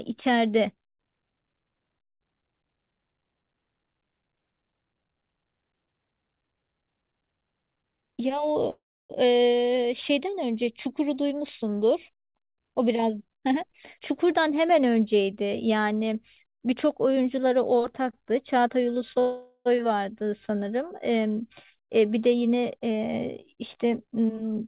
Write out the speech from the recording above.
içeride. Ya o e, şeyden önce Çukur'u duymuşsundur. O biraz Hı hı. Çukur'dan hemen önceydi. Yani birçok oyuncuları ortaktı. Çağatay Ulusoy vardı sanırım. Em, e, bir de yine e, işte m,